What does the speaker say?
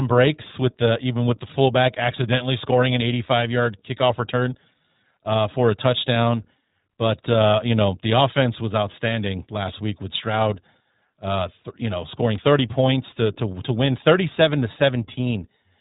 breaks with the even with the fullback accidentally scoring an 85 yard kickoff return uh, for a touchdown, but uh, you know the offense was outstanding last week with Stroud, uh, th- you know scoring 30 points to to to win 37 to 17